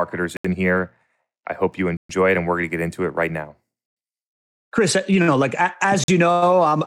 marketers in here. I hope you enjoy it and we're going to get into it right now. Chris, you know, like as you know, I'm